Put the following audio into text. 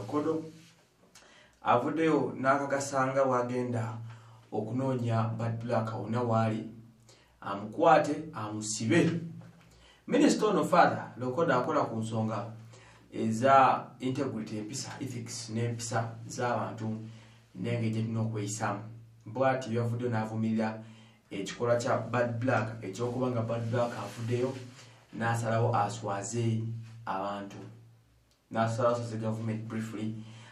lokodo avuddeyo n'akakasanga wagenda okunoonya badblak awona waali amukwate amusibe minisita ono father lokodo akola ku nsonga eza integrity empisa ethics n'empisa z'abantu nenge gyetulina okweyisamu bwati byavuddeyo n'avumirira ekikolwa kya badblak ekyokuba nga badblak avuddeyo n'asalawo aswaze abantu nasaasaze gavument briefly